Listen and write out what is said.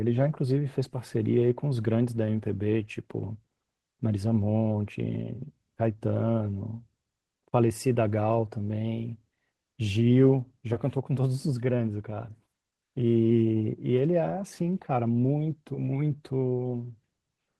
ele já, inclusive, fez parceria aí com os grandes da MPB, tipo Marisa Monte, Caetano, falecida Gal também, Gil, já cantou com todos os grandes, o cara. E, e ele é, assim, cara, muito, muito